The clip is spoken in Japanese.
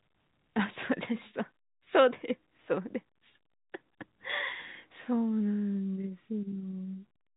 あ、そうです。そうそうです。そうです。そうなんですよ。